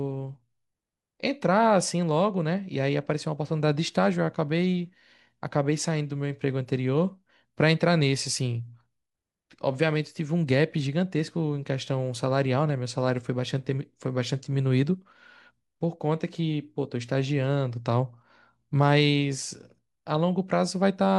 entrar assim logo, né? E aí apareceu uma oportunidade de estágio, eu acabei acabei saindo do meu emprego anterior pra entrar nesse assim. Obviamente eu tive um gap gigantesco em questão salarial, né? Meu salário foi bastante foi bastante diminuído por conta que, pô, tô estagiando, e tal. Mas a longo prazo vai estar